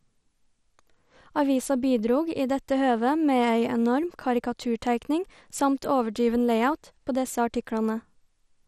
Avisa bidrog i dette høvet med ei enorm karikaturteikning, samt overdriven layout, på desse artiklane.